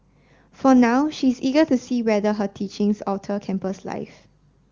for now she is eager to see whether her teachings alter campus life